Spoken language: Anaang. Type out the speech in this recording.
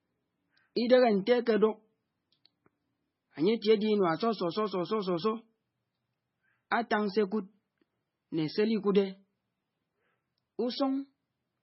idèhè ntè ákè dùk ányiè tié ádè dè inuá asòk sòk. sòk. sòk. sòk, átang se kud, nẽ sè áli kùté. úsùng